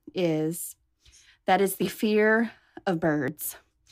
is, that is the fear of birds.